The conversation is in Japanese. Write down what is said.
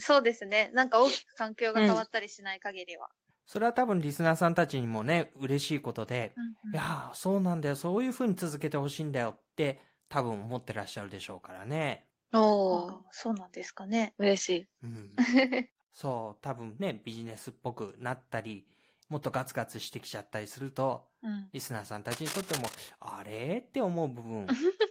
そうですね。なんか大きく環境が変わったりしない限りは。うん、それは多分リスナーさんたちにもね、嬉しいことで、うんうん、いやそうなんだよ、そういうふうに続けてほしいんだよって多分思ってらっしゃるでしょうからね。おー、そうなんですかね。嬉しい。うん、そう、多分ね、ビジネスっぽくなったり、もっとガツガツしてきちゃったりすると、うん、リスナーさんたちにとっても、あれって思う部分